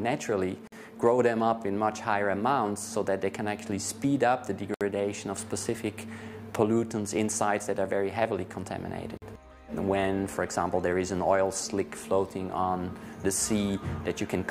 naturally, grow them up in much higher amounts so that they can actually speed up the degradation of specific pollutants in sites that are very heavily contaminated. When, for example, there is an oil slick floating on the sea that you can